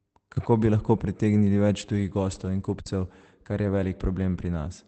Kako bi lahko pritegnili več tujih gostov in kupcev, kar je velik problem pri nas.